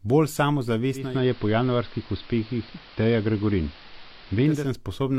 Bolj samozavestna je po januarskih uspehih Teja Gregorin: 'Vem, da sem sposobna